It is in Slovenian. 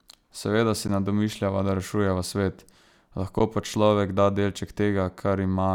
Seveda si ne domišljava, da rešujeva svet, lahko pa človek da delček tega, kar ima